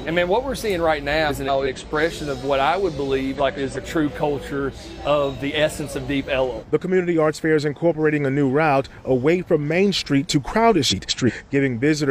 And man, what we're seeing right now is an expression of what I would believe is like a true culture of the essence of Deep Ellum. The Community Arts Fair is incorporating a new route away from Main Street to Crowdus street, giving visitors